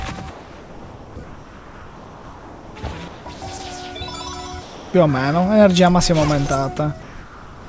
Più o meno. Energia massima aumentata.